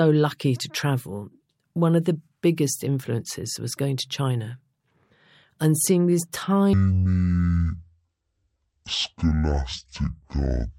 lucky to travel one of the biggest influences was going to China and seeing these tiny scholastic